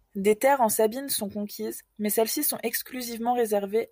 Des terres en Sabine sont conquises, mais celles-ci sont exclusivement réservées à